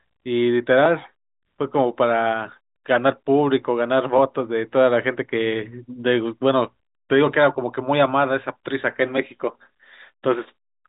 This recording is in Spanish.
Y literal, fue como para ganar público, ganar votos de toda la gente que, de, bueno, te digo que era como que muy amada esa actriz acá en México. Entonces,